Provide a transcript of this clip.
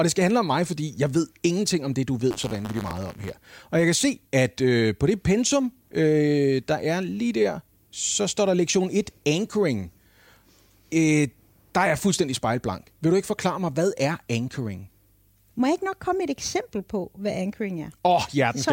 det skal handle om mig, fordi jeg ved ingenting om det, du ved så vanvittigt meget om her. Og jeg kan se, at øh, på det pensum, øh, der er lige der, så står der lektion 1, anchoring. Øh, der er jeg fuldstændig spejlblank. Vil du ikke forklare mig, hvad er anchoring? Må jeg ikke nok komme med et eksempel på, hvad anchoring er? Åh, oh, hjertens som,